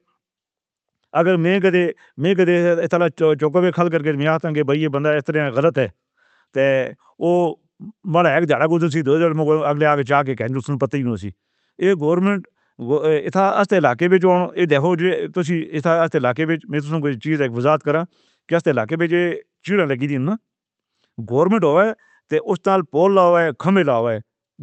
اگر میں کدے اِتّالہ چوک پر کھل کر کے میں کہا کہ بھائی یہ باندا اِس طرح غلط ہے۔ تو وو مڑا اِک دیر کُدن سی دو دیر میں آگے جا کے کہا سُن، پتا ہی نہ ہوݨا۔ یہ گورنمنٹ ہے یہاں آس پاس علاقے میں جو ہو۔ تُسی آس پاس علاقے میں، میں تو کُجھ چیز وِجھان کراں کے آس پاس علاقے میں جو چِیرا لگی، تن گورنمنٹ ہے۔ تو اُسے پول لاوے، کھمبے لاوے،